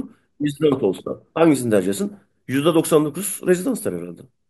rezidans olsa hangisini tercih edersin? %99 rezidans der herhalde.